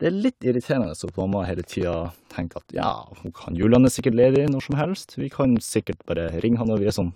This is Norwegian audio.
Det er litt irriterende at mamma hele tida tenker at, ja, hun kan Julian er sikkert ledig når som helst, vi kan sikkert bare ringe han når vi er sånn